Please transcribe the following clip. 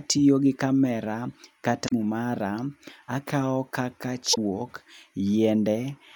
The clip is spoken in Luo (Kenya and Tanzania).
atiyo gi kamera kata mara, akawo kaka wuok, yiende